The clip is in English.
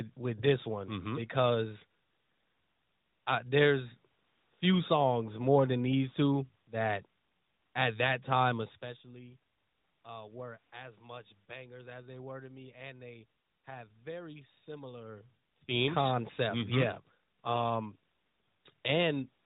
with with this one mm-hmm. because I, there's few songs more than these two that at that time especially uh, were as much bangers as they were to me and they have very similar themes concept mm-hmm. yeah um and